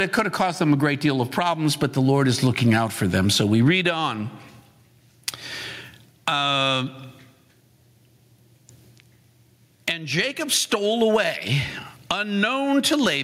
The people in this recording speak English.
it could have caused them a great deal of problems, but the Lord is looking out for them. So we read on. Uh, and Jacob stole away, unknown to Laban